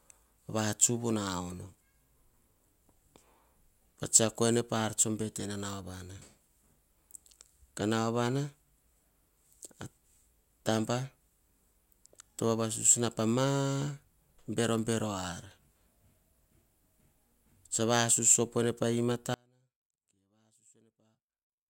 vatsu naono, tsiako pah ar bete peoh. kah ah taba tovava sus pah bero bero ar. Tsa vasus sopoene pah imatana.